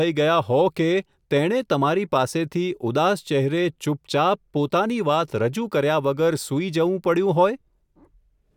થઈ ગયા હો કે, તેણે તમારી પાસેથી ઉદાસ ચહેરે ચૂપચાપ પોતાની વાત રજૂ કર્યા વગર સૂઈ જવું પડ્યું હોય ?.